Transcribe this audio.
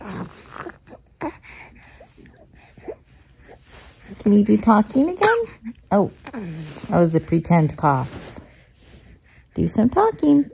Can you do talking again? Oh, that was a pretend cough. Do some talking.